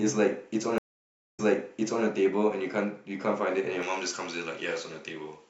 is like is on the table and you can't you can't find it and your mum is comes in like ya it's on the table